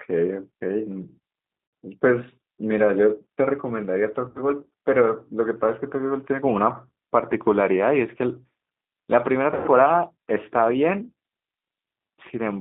ok. Mm, Pues mira, yo te recomendaría Tokyo Ghoul, pero lo que pasa es que Tokyo Ghoul tiene como una particularidad y es que el- la primera temporada está bien. Sin